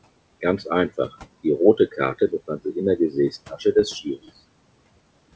Ganz einfach: Die rote Karte befand sich in der Gesäßtasche des Schiris.